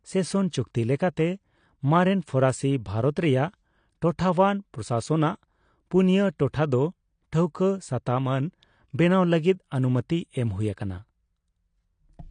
Session ᱪᱩᱠᱛᱤ ᱞᱮᱠᱟᱛᱮ, ᱢᱟᱨᱮᱱ ᱯᱷᱚᱨᱟᱥᱤ ᱵᱷᱟᱨᱚᱛ ᱨᱮᱭᱟᱜ ᱴᱚᱴᱷᱟᱣᱟᱱ ᱯᱨᱚᱥᱟᱥᱚᱱᱟᱜ ᱯᱩᱱᱤᱭᱟ ᱴᱚᱴᱷᱟᱫᱚ ᱴᱷᱟᱹᱣᱠᱟ ᱥᱟᱛᱟᱢ ᱟᱹᱱ ᱵᱮᱱᱟᱣ ᱞᱟᱹᱜᱤᱫ ᱚᱱᱩᱢᱚᱛᱤ ᱮᱢ ᱦᱩᱭᱟᱠᱟᱱᱟ ᱾